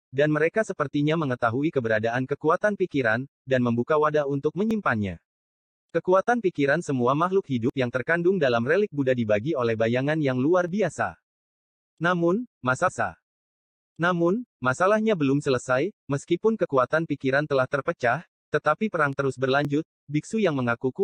dan mereka sepertinya mengetahui keberadaan kekuatan pikiran, dan membuka wadah untuk menyimpannya. Kekuatan pikiran semua makhluk hidup yang terkandung dalam relik Buddha dibagi oleh bayangan yang luar biasa. Namun, masalahnya belum selesai, meskipun kekuatan pikiran telah terpecah, tetapi perang terus berlanjut, biksu yang mengaku